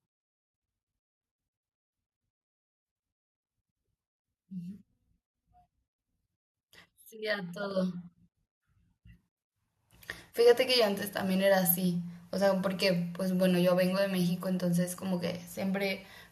Sí, a todo. Fíjate que yo antes también era así. O sea, porque, pues bueno, yo vengo de México, entonces como que siempre